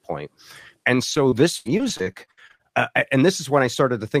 point. And so this music, uh, and this is when I started to think